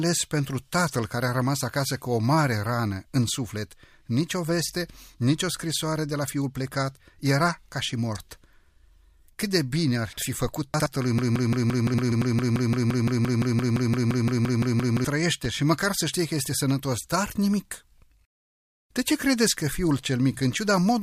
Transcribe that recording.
ales pentru tatăl care a rămas acasă cu o mare rană în suflet. Nici o veste, nici o scrisoare de la fiul plecat, era ca și mort. Cât de bine ar fi făcut tatălui trăiește și măcar să știe că este sănătos, dar nimic. De ce credeți că fiul cel mic, în ciuda modului